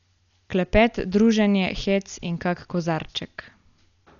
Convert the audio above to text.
Klepet, druženje, hec in kak kozarček ...